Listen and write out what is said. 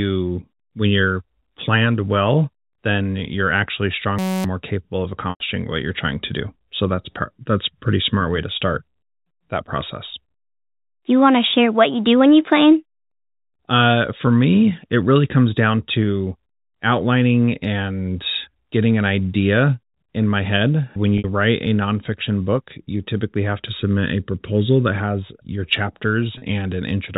you, when you're planned well, then you're actually stronger more capable of accomplishing what you're trying to do. So that's par- that's a pretty smart way to start that process. You want to share what you do when you plan? Uh, for me, it really comes down to outlining and getting an idea in my head. When you write a nonfiction book, you typically have to submit a proposal that has your chapters and an introduction,